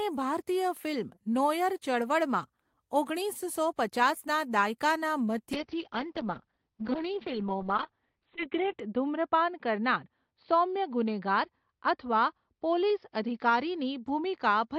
ભારતીય film noir ચળવળમાં, ઓગણીસસો પચાસના દાયકાના મધ્યથી અંતમાં ઘણી ફિલ્મોમાં સિગરેટ ધુમ્રપાન કરનાર સૌમ્ય ગુનેગાર અથવા પોલીસ અધિકારીની ભૂમિકા